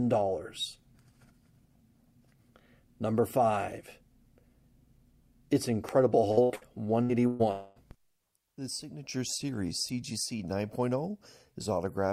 Number five, it's Incredible Hulk 181. The Signature Series CGC 9.0 is autographed